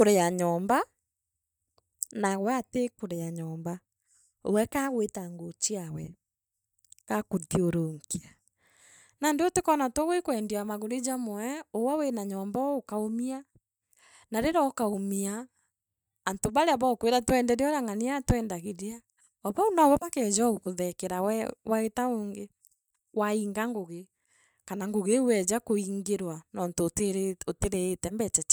nyomba na wee aatikuria nyomba wee kaagwitaonguo chiawe, gaakuthiurunkia nandi utikwona twauga ii kwendiaa maguri jamwe uwe wira nyomba ukaumia, na riria ukaumia antu baria bookwira twendenieuria ng’ania atwendagiria oo bau nobo bakeeja gukuthe gukuthekera we waita ungi kana wainga ngugiu weja kuingirwa nontu utiri utiriite mbecha chia